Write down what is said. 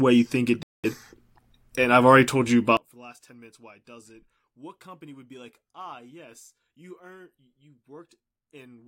way you think it did, and I've already told you about for the last 10 minutes why it doesn't, what company would be like, ah, yes, you earned, you worked in